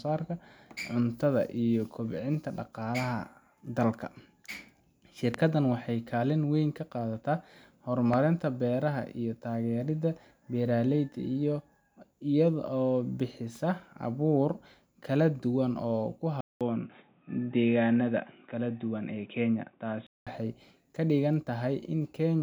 soosaarka cuntada iyo kobcinta dhaqaalaha dalka. Shirkaddan waxay kaalin weyn ka qaadataa horumarinta beeraha iyo taageeridda beeralayda iyada oo bixisa abuur kala duwan oo ku habboon deegaanada kala duwan ee Kenya. Taasi waxay ka dhigan tahay in Kenya